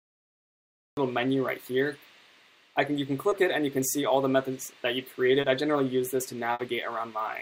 little menu right here. I can, you can click it and you can see all the methods that you created. I generally use this to navigate around my